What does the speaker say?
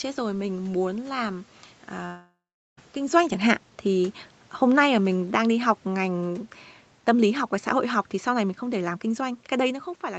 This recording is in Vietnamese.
chết rồi mình muốn làm uh, kinh doanh chẳng hạn thì hôm nay là mình đang đi học ngành tâm lý học và xã hội học thì sau này mình không thể làm kinh doanh cái đấy nó không phải là